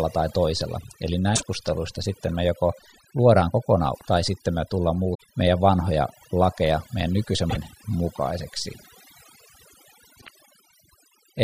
tai toisella. Eli näistä keskusteluista sitten me joko luodaan kokonaan tai sitten me tullaan meidän vanhoja lakeja meidän nykyisen mukaiseksi.